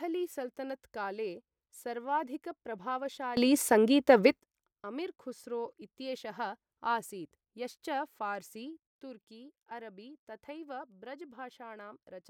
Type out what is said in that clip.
देहली सल्तनत् काले सर्वाधिकप्रभावशाली सङ्गीतवित् अमीर् खुस्रो इत्येषः आसीत्, यश्च ऴार्सी, तुर्की, अरबी तथैव ब्रज भाषाणां